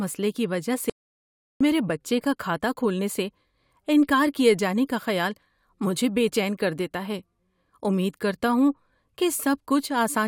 مسئلے کی وجہ سے میرے بچے کا کھاتہ کھولنے سے انکار کیے جانے کا خیال مجھے بے چین کر دیتا ہے، امید کرتا ہوں کہ سب کچھ آسانی